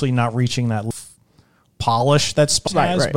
not reaching that polish that Spider right, has, right,